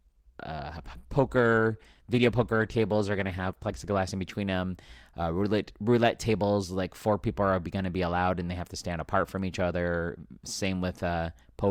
uh, poker, video poker tables are going to have plexiglass in between them. Uh, roulette roulette tables, like four people are going to be allowed, and they have to stand apart from each other. Same with uh,